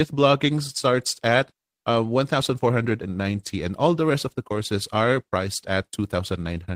with Blogging starts at uh, 1,490 and all the rest of the courses are priced at 2,990.